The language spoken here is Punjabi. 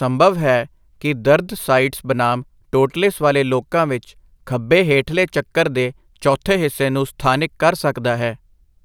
ਸੰਭਵ ਹੈ ਕਿ ਦਰਦ ਸਾਈਟਸ ਬਨਾਮ ਟੋਟਲਿਸ ਵਾਲੇ ਲੋਕਾਂ ਵਿੱਚ ਖੱਬੇ ਹੇਠਲੇ ਚੱਕਰ ਦੇ ਚੌਥੇ ਹਿੱਸੇ ਨੂੰ ਸਥਾਨਿਕ ਕਰ ਸਕਦਾ ਹੈ।